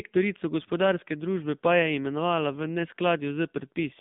Direktorico gospodarske družbe pa je imenovala v neskladju s predpisi.